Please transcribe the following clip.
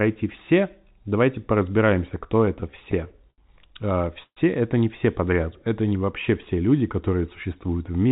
пройти все, давайте поразбираемся, кто это все. Э, все — это не все подряд. Это не вообще все люди, которые существуют в мире,